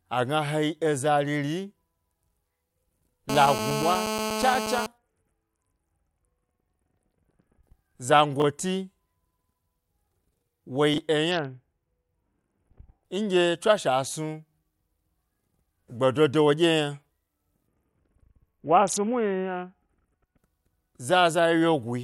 agna ɗye he yi za riri la gnu ɓwa cha cha, yangoti wo yi eyna n, nɗye tswashe snu gbedo de woɗye yna wa snu muhni yna zaza yi wyegui,